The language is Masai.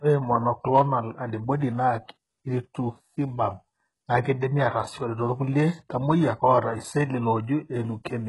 ore monoclonal antibody naji rituximab na kindimi atasishore tolkulie tamoyiak oata iseli looju elukemia.